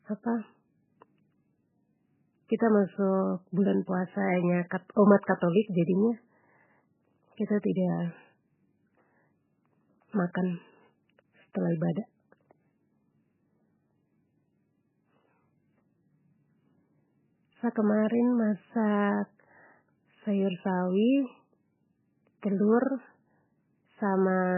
kita masuk bulan puasanya kat-umat katolik jadinya kita tidak, makan setelah ibadah. Sa kemarin masak sayur sawi, telur sama